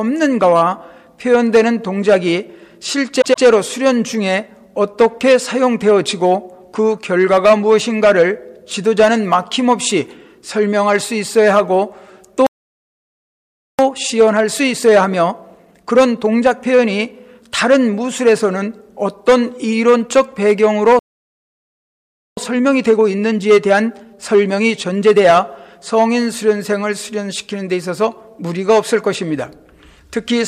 없는가와 표현되는 동작이 실제로 수련 중에 어떻게 사용되어지고 그 결과가 무엇인가를 지도자는 막힘없이 설명할 수 있어야 하고 또 시연할 수 있어야 하며 그런 동작 표현이 다른 무술에서는 어떤 이론적 배경으로 설명이 되고 있는지에 대한 설명이 전제돼야 성인 수련생을 수련시키는 데 있어서 무리가 없을 것입니다. 특히